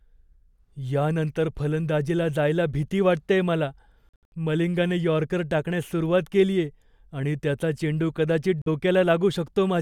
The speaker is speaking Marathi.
यानंतर फलंदाजीला जायला भीती वाटतेय मला. मलिंगाने यॉर्कर टाकण्यास सुरुवात केलीये आणि त्याचा चेंडू कदाचित डोक्याला लागू शकतो